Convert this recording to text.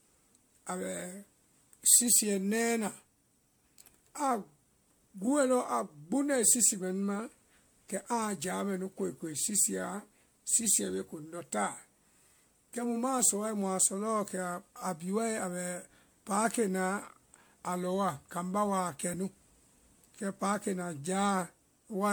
a bɛ sisiɛ nɛɛ na, a guuoe lɔɔ a gbundɛe sisiɛ mɛnu ma kɛ aa jáa mɛnu koikoi sisiɛ la sisiɛ bee kuŋ ndɔ taa. Kɛ mu ma a sɔ wae muã sɔ lɔ kɛ abhí wae kɛ keȧ paakenaã alɔ wa kambá wa a kɛnu, kɛ paakena jáa